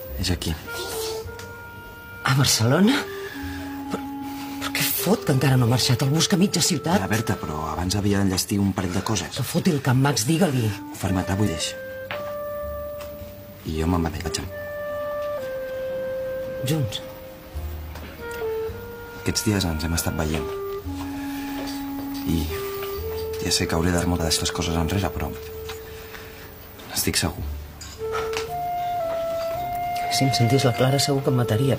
És aquí. A Barcelona? fot que encara no ha marxat? El busca mitja ciutat? Ja, Berta, però abans havia d'enllestir un parell de coses. Que foti el Camp Max, digue-li. Ho farà avui mateix. I jo me'n vaig amb ell. Junts? Aquests dies ens hem estat veient. I ja sé que hauré de deixar moltes coses enrere, però... N'estic segur. Si em sentís la Clara segur que em mataria,